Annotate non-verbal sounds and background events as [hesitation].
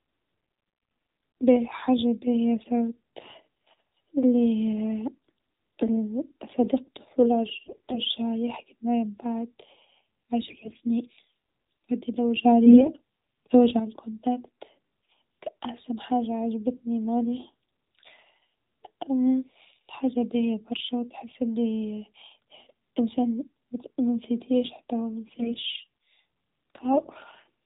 باهي حاجه باهيا صرت لي [hesitation] الصديق الطفوله أرجع يحكي معايا منبعد عشر سنين، قعد يلوج عليا، يلوج على كونتاكت، أحسن حاجه عجبتني معناه [hesitation] حاجه باهيا برشا و تحس ألي الإنسان منسيتيهش حتى هو ما نساكش أهو.